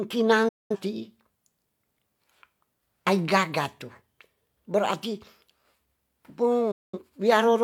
kinangtati haigagatu berarti pung biarorona